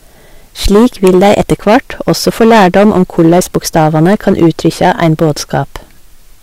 Slik vil dei etter kvart også få lærdom om korleis bokstavane kan uttrykkja ein bodskap.